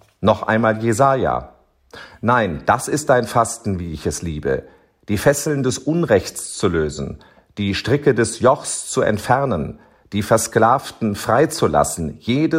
Noch einmal Jesaja. Nein, das ist ein Fasten, wie ich es liebe. Die Fesseln des Unrechts zu lösen, die Stricke des Jochs zu entfernen, die Versklavten freizulassen, jedes